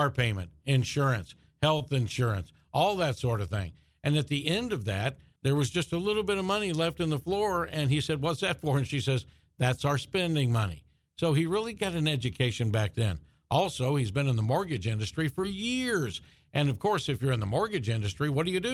payment, insurance, health insurance, all that sort of thing. And at the end of that, there was just a little bit of money left in the floor. And he said, What's that for? And she says, That's our spending money. So he really got an education back then. Also, he's been in the mortgage industry for years. And of course, if you're in the mortgage industry, what do you